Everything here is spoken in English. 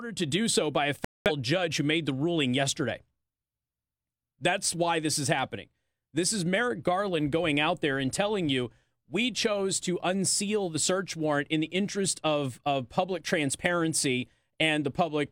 to do so by a federal judge who made the ruling yesterday. That's why this is happening. This is Merrick Garland going out there and telling you we chose to unseal the search warrant in the interest of, of public transparency and the public